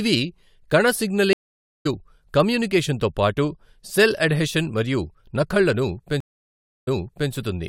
ఇవి కణ signalling communication తో పాటు సెల్ అడ్హెషన్ మరియు నఖళ్లను పెంచుతుంది.